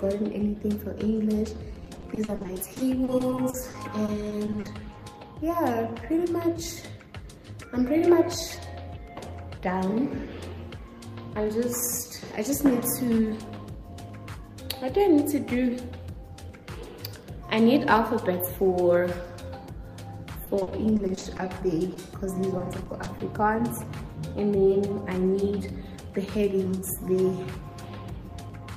gotten anything for English. These are my tables and yeah, pretty much, I'm pretty much done. I'm just, I just need to, what do I need to do? I need alphabet for for English up there because these ones are for Afrikaans and then I need the headings there